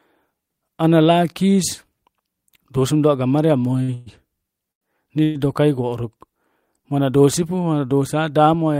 ana laak kiiz do̱o̱ sum doga mariya mo̱o̱i ni doka i gorok mona doosi pu mona dosə daa mo̱o̱